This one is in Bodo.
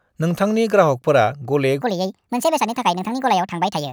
नोंथांनि ग्राहकफोरा गले-गेलेयै मोनसे बेसादनि थाखाय नोंथांनि गलायाव थांबाय थायो